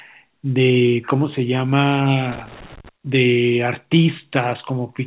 de, ¿cómo se llama? de artistas como